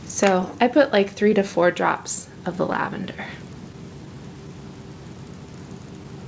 So I put like three to four drops of the lavender.